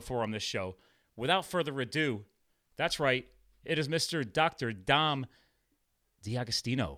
before on this show. Without further ado, that's right, it is Mr. Dr. Dom D'Agostino.